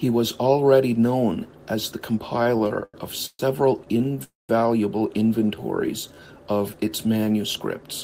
He was already known as the compiler of several invaluable inventories of its manuscripts.